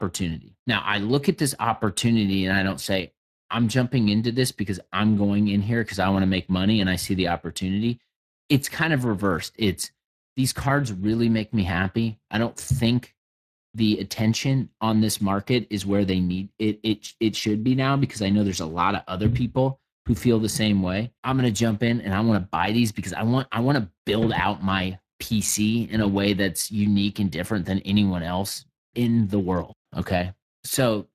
opportunity. Now, I look at this opportunity and I don't say, I'm jumping into this because I'm going in here because I want to make money and I see the opportunity. It's kind of reversed. It's these cards really make me happy. I don't think the attention on this market is where they need it it it should be now because I know there's a lot of other people who feel the same way. I'm going to jump in and I want to buy these because I want I want to build out my PC in a way that's unique and different than anyone else in the world, okay? So